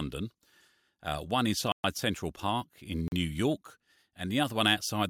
London, uh, one inside Central Park in New York, and the other one outside